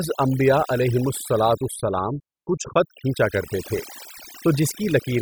انبیاء علیہِمُ الصَّلاۃُ وَالسّلام کچھ خط کھینچا کرتے تھے، تو جس کی لکیریں